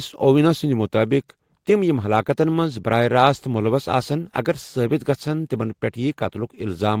Owino سندِ مُطٲبِق، تِم یِم ہَلاکتن منٛز بَراہ راست مُلَوث آسُن اگر ثٲبِت گَژھِن تِمن پیٹھ ییہ قتلُک اِلزام